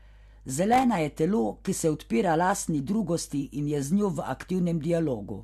Zelena je telo, ki se odpira lastni drugosti in je z njo v aktivnem dialogu.